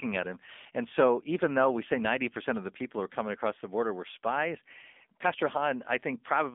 at him. And so, even though we say 90% of the people who are coming across the border were spies, Pastor Han, I think,